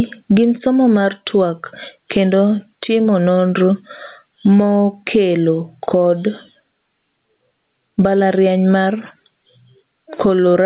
gin somo mar tuak kendo timo nonro mokelo kod mbalariany mar Colorado.